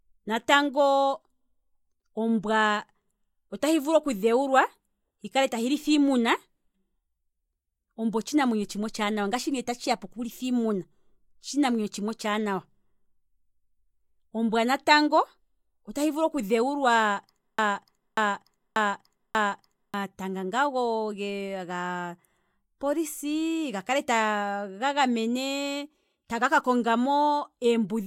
natango ombwa otahi vulu oku dhe wulwa hi kale tahi litha iimuna, ombwa otshinamwenyo tshimwe otshaa nawa ngaashi ngele tatshiya poku litha iimuna otshinamwenyo tshimwe otshaanawa, ombwa natango otahi vulu okudhewulwa momatanga ngaa goo gaa polisi, ga kale taga gamene, taga ka konga mo eembudhi